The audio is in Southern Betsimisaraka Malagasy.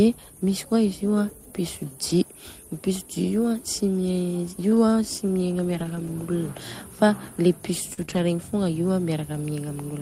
misy kôa izy Io an piso dy, dy Io an tsy tsy miegna miaraka amin'olona fa le piso tsotra regny fogna miarka miegna amin'olona